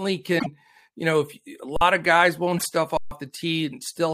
can you know if a lot of guys won't stuff off the tee and still